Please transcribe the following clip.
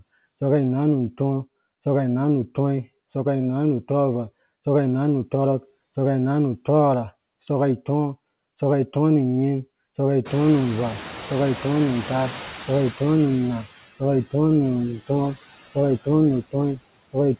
isɔkka ina nu utɔɔrha, isɔkka itɔɔ nu nying, isɔkka itɔɔ nu nvaa isɔkka itɔɔ nu ntaar, isɔkka itɔɔ nu nna, isɔkkai itɔɔ nuntɔɔ isɔkka itɔɔ nu utɔi, isɔkka